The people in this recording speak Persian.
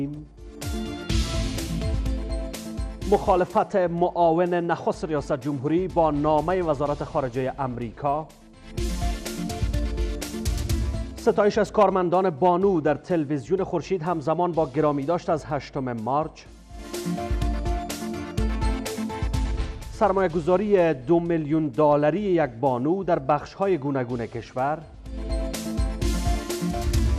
مخالفت معاون نخست ریاست جمهوری با نامه وزارت خارجه امریکا ستایش از کارمندان بانو در تلویزیون خورشید همزمان با گرامی داشت از 8 مارچ سرمایه گذاری دو میلیون دلاری یک بانو در بخش های گوناگون کشور